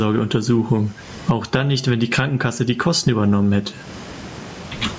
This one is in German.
Vorsorgeuntersuchung, auch dann nicht, wenn die Krankenkasse die Kosten übernommen hätte.